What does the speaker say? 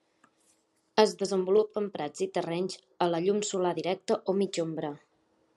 Es desenvolupa en prats i terrenys a la llum solar directa o mitja ombra.